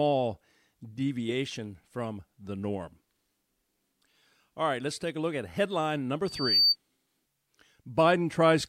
small deviation from the norm. All right, let's take a look at headline number three. Biden tries